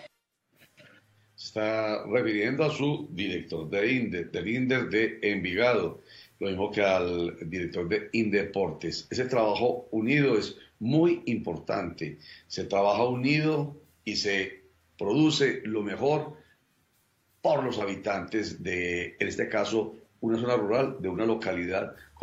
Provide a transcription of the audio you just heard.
Se está refiriendo a su director de Inde, del Inder de Envigado, lo mismo que al director de Indeportes. Ese trabajo unido es muy importante. Se trabaja unido y se produce lo mejor por los habitantes de, en este caso, una zona rural de una localidad